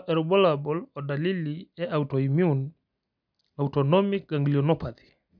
irbulabo o dalili e autoimmune autonomic ganglionopathy?